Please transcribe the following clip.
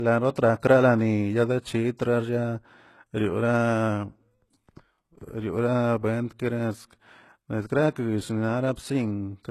rarotrakalani rechitriarixa riola, riora bientrkewens edrakus snabsin